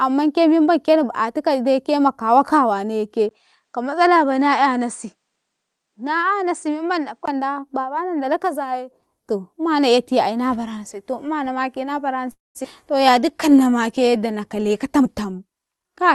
amman ke memmanke na bu'atikai deke ma kawa kawane ke ka matsalabai na'yanasi, na 'yanasi memman na ɗafka inda baɗnau nandala kazayeto uma aeti aye na baranasi toumanamake na baranasi to yaddi kanna make yadda na kale katimitau kai